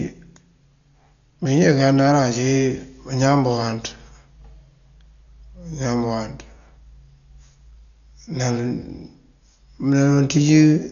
banjee kayandaran ací bañaan bawáanţ, bañaan bawáanţ. nëloŋ aţíj